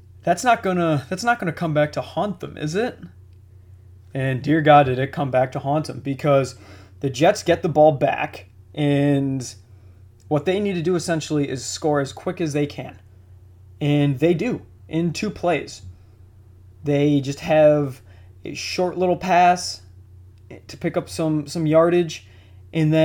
that's not gonna that's not gonna come back to haunt them, is it? And dear God, did it come back to haunt them because the Jets get the ball back, and what they need to do essentially is score as quick as they can, and they do in two plays. They just have a short little pass to pick up some some yardage, and